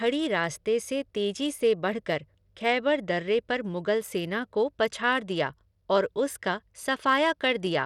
खड़ी रास्ते से तेजी से बढ़कर खैबर दर्रे पर मुगल सेना को पछाड़ दिया और उसका सफ़ाया कर दिया।